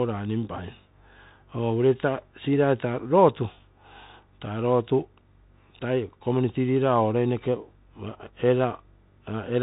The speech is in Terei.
running pai, ureita sigirai taa lotu, tai community leader or